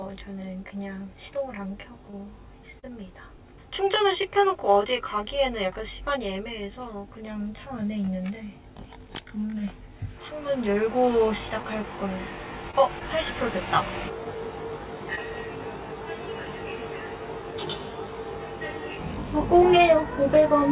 저는 그냥 시동을 안 켜고 있습니다. 충전을 시켜놓고 어디 가기에는 약간 시간이 애매해서 그냥 차 안에 있는데 덥네. 창문 열고 시작할걸. 어? 80% 됐다. 어, 꽁해요. 500원